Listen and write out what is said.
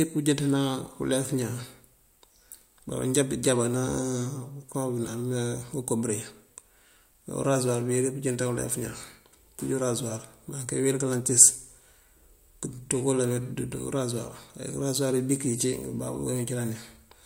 pëënjënţan ulef iñaan. Á mëënjá këënjábana kom këënáam unko bëreŋ. Urazúwar abíri pëënjënţan ulef iñaan. Mëënţíij urazuwar, këëmaŋ kawel kálentis këënţú kël ţí báameţú urazuwar, urazuwar ibik iyi ací iyi bababú kacëlani.